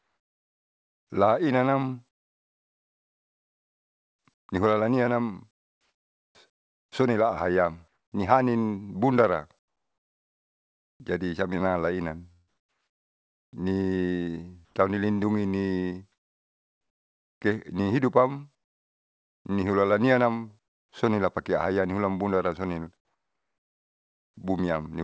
Lainanam niholalanianam sonilahayan nihaninbundara. Jadi jaminan la ina ni tau ni lindungi ni ke hidupam nihulalaniam sonilapakeahyan dong bilang bundaran soni bumiam